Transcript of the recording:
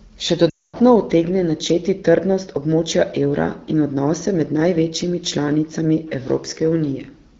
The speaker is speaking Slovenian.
Še dodatno utegne načeti trdnost območja evra in odnose med največjimi članicami Evropske unije.